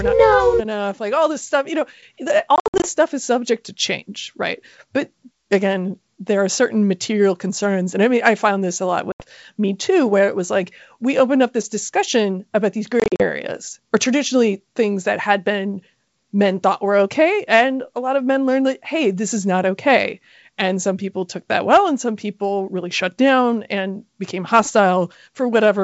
not no. enough. Like all this stuff, you know, all this stuff is subject to change, right? But again, there are certain material concerns. And I mean, I found this a lot with Me Too, where it was like, we opened up this discussion about these gray areas or traditionally things that had been men thought were okay. And a lot of men learned that, hey, this is not okay. And some people took that well, and some people really shut down and became hostile for whatever